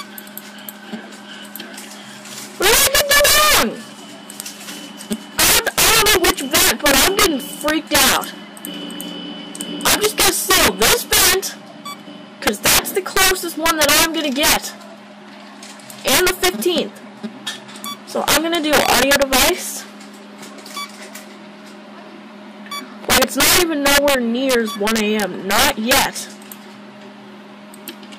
What did I do wrong? I I don't know which vent, but I'm getting freaked out. I'm just gonna seal this vent, cause that's the closest one that I'm gonna get, and the 15th. So I'm going to do audio device. Like, it's not even nowhere near 1 a.m. Not yet.